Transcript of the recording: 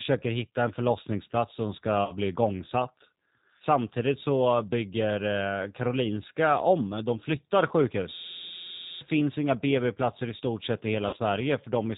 försöker hitta en förlossningsplats som ska bli igångsatt. Samtidigt så bygger eh, Karolinska om, de flyttar sjukhuset. finns inga BB-platser i stort sett i hela Sverige, för de i